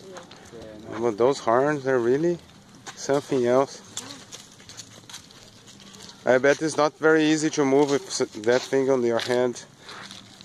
Well, those horns are really something else. I bet it's not very easy to move with that thing on your hand.